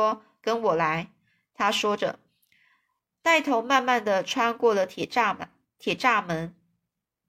说跟我来。”她说着，带头慢慢的穿过了铁栅门，铁栅门。